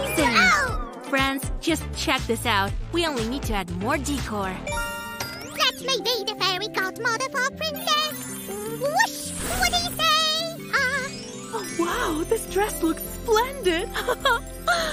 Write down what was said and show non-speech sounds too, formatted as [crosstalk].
Friends, just check this out. We only need to add more decor. That may be the fairy godmother for princess. Whoosh! What do you say? Oh, wow, this dress looks splendid! [laughs]